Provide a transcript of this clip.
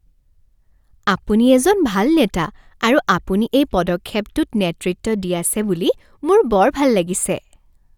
আপুনি এজন ভাল নেতা আৰু আপুনি এই পদক্ষেপটোত নেতৃত্ব দি আছে বুলি মোৰ বৰ ভাল লাগিছে।